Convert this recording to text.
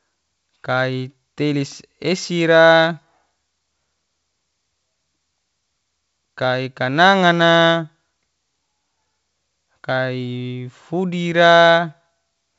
kai telis esira, kai kanangana, kai fudira,